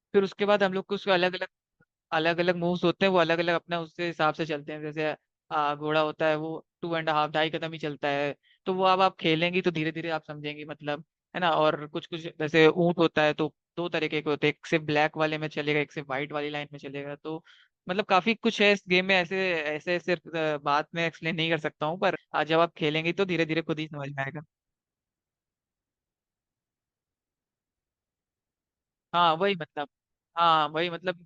फिर उसके बाद हम लोग को उसको अलग अलग अलग मूव्स होते हैं वो अलग अलग अपना उसके हिसाब से चलते हैं जैसे आ, घोड़ा होता है वो टू एंड हाफ ढाई कदम ही चलता है तो वो अब आप खेलेंगी तो धीरे धीरे आप समझेंगी मतलब है ना और कुछ कुछ जैसे ऊंट होता है तो दो तरीके के होते हैं एक से ब्लैक वाले में चलेगा एक से व्हाइट वाली लाइन में चलेगा तो मतलब काफी कुछ है इस गेम में ऐसे ऐसे ऐसे अ, बात में एक्सप्लेन नहीं कर सकता हूँ पर आ, जब आप खेलेंगी तो धीरे धीरे खुद ही समझ में आएगा हाँ वही मतलब हाँ वही मतलब